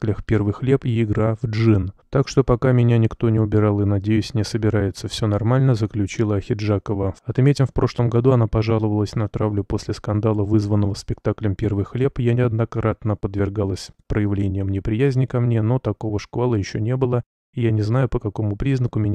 «Первый хлеб» и «Игра в джин». Так что пока меня никто не убирал и, надеюсь, не собирается, все нормально, заключила Ахиджакова. Отметим, в прошлом году она пожаловалась на травлю после скандала, вызванного спектаклем «Первый хлеб». Я неоднократно подвергалась проявлениям неприязни ко мне, но такого шквала еще не было. И я не знаю, по какому признаку меня